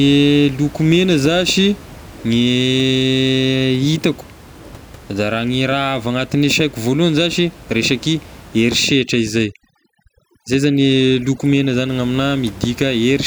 gne loko mena zashy gne hitako de raha ny raha avy anatin' ny saiko voalohany zashy resaky herisetra izay, izay zagny loko mena zagny ny amigna midika